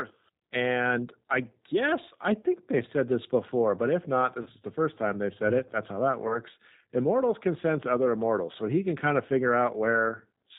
Earth and I guess I think they've said this before, but if not, this is the first time they've said it. That's how that works. Immortals can sense other immortals, so he can kind of figure out where